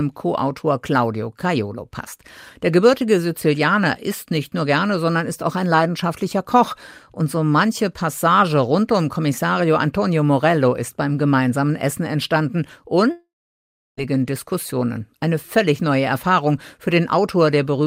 Co-Autor Claudio Caiolo passt. Der gebürtige Sizilianer isst nicht nur gerne, sondern ist auch ein leidenschaftlicher Koch. Und so manche Passage rund um Kommissario Antonio Morello ist beim gemeinsamen Essen entstanden und unzähligen Diskussionen. Eine völlig neue Erfahrung für den Autor der